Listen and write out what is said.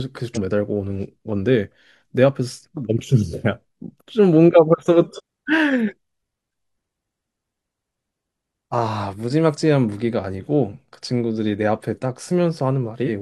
그 매달고 오는 건데 내 앞에서 멈추는 거야. 좀 뭔가 벌써부터 아 무지막지한 무기가 아니고 그 친구들이 내 앞에 딱 서면서 하는 말이